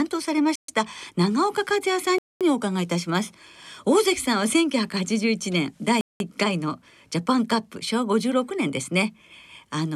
当されました長岡和也さんにお伺いいたします大関さんは1981年第1回のジャパンカップ昭和56年ですねあ